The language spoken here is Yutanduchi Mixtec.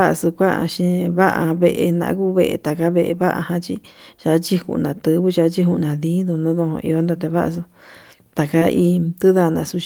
tekuaxu kua yee, v'a vena kuvetá vee vajan chí yachi njuna tungu yachí nguna ndi ndodon iho natavax ndaka iin duu ndana